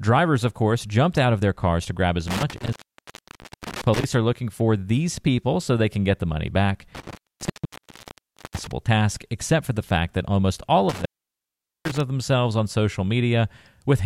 Drivers, of course, jumped out of their cars to grab as Police are looking for these people so they can get the money back, task, except for the fact that almost all of themselves on social media with